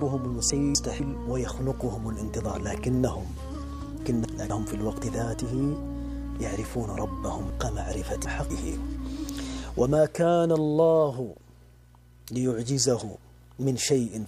المستحيل ويخنقهم الانتظار لكنهم لكنهم في الوقت ذاته يعرفون ربهم حق معرفته وما كان الله ليعجزه من شيء